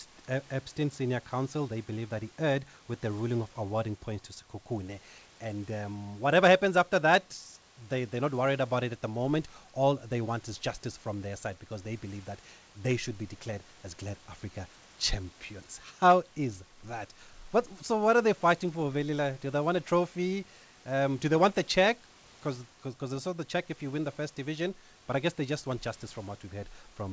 Epstein Senior Counsel. They believe that he erred with the ruling of awarding points to Sekhukhune. And um, whatever happens after that, they, they're not worried about it at the moment. All they want is justice from their side because they believe that they should be declared as Glad Africa champions. How is that? What, so, what are they fighting for, Velila? Do they want a trophy? Um, do they want the check? because they saw the check if you win the first division. But I guess they just want justice from what we've heard from